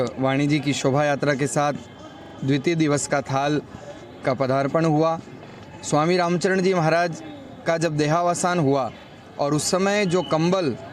वाणी जी की शोभा यात्रा के साथ द्वितीय दिवस का थाल का पदार्पण हुआ स्वामी रामचरण जी महाराज का जब देहावसान हुआ और उस समय जो कंबल